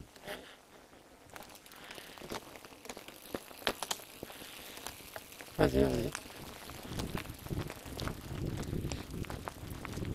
Vas-y, vas-y.